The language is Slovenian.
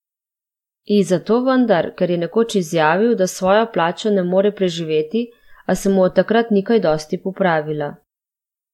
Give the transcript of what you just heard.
I, zato vendar, ker je nekoč izjavil, da s svojo plačo ne more preživeti, a se mu od takrat ni kaj dosti popravila.